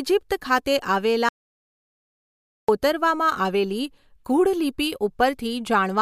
Egypt ખાતે આવેલા કોતરવામાં આવેલી ગૂઢ લિપી ઉપરથી જાણવા